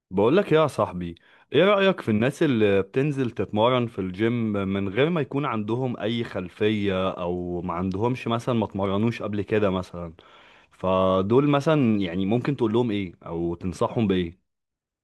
بقولك يا صاحبي ايه رأيك في الناس اللي بتنزل تتمرن في الجيم من غير ما يكون عندهم اي خلفية او ما عندهمش مثلا ما اتمرنوش قبل كده مثلا فدول مثلا يعني ممكن تقول لهم ايه او تنصحهم بايه